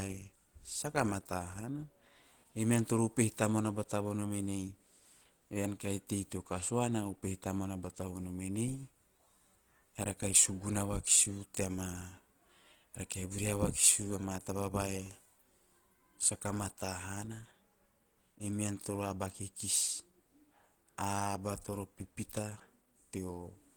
vai saka mata hana, ei mean toro upehe tamuana bata vonom en, bean kahi tei teo kasuana upehe tamuana bata vonom en, bean kahi suguna vakis u teama, eara kahi vuriha vakis u teama taba vai saka mata hana ei meara toro vakikis, a aba toro pipita teo,